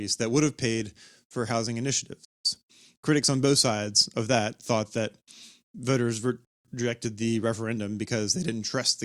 that would have paid for housing initiatives. Critics on both sides of that thought that voters rejected the referendum because they didn't trust the